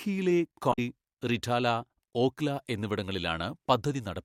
ഡൽഹിയിലെ റിഠാല, ഓഖ്ല എന്നിവിടങ്ങളിലാണ് പദ്ധതി